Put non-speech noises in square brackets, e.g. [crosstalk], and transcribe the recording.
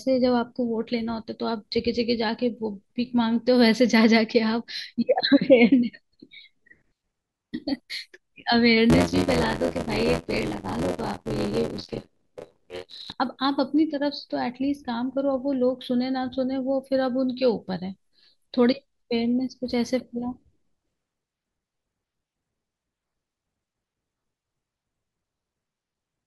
जब आपको वोट लेना होता है तो आप जगह जगह जाके वो भीख मांगते हो वैसे जा जाके आप ये [laughs] अवेयरनेस अवेयरनेस भी फैला दो कि भाई एक पेड़ लगा लो तो आपको ये ये उसके अब आप अपनी तरफ से तो एटलीस्ट काम करो अब वो लोग सुने ना सुने वो फिर अब उनके ऊपर है थोड़ी अवेयरनेस कुछ ऐसे फैला